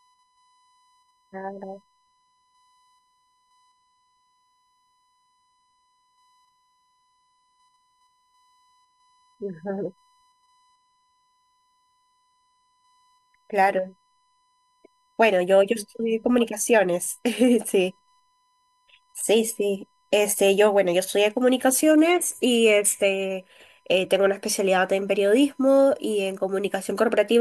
claro. Ujú, Claro. Bueno, yo, yo estudié comunicaciones, sí. Sí, sí. Este, yo, bueno, yo estudié comunicaciones y este, eh, tengo una especialidad en periodismo y en comunicación corporativa.